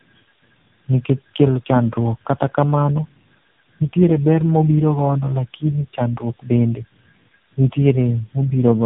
nikech kelo chandruok. Kata kamano ntie ber mobiro godo to chandruok bende ntiere mobiro